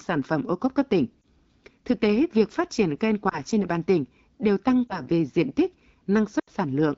sản phẩm ô cốp cấp tỉnh. Thực tế, việc phát triển cây ăn quả trên địa bàn tỉnh đều tăng về diện tích, năng suất sản lượng